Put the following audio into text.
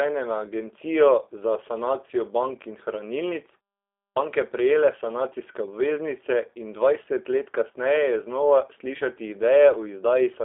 na Agencijo za sanacijo bank in hranilnic, banke prejele sanacijske obveznice in dvajset let kasneje je znova slišati ideje o izdaji